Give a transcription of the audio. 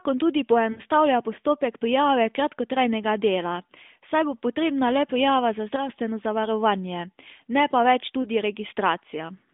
Zakon tudi poenostavlja postopek prijave kratkotrajnega dela, saj bo potrebna le prijava za zdravstveno zavarovanje, ne pa več tudi registracija.